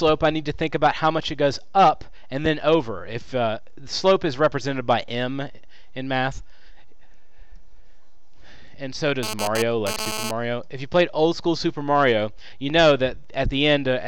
slope, I need to think about how much it goes up and then over. If uh, slope is represented by m in math, and so does Mario, like Super Mario. If you played old school Super Mario, you know that at the end, uh, at